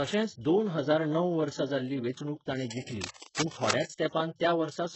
तशेंच दोन हजार णव वर्सा जाल्ली वेंचणूक ताणे जिखली, पूण थोड्याच तेंपान त्या वर्सा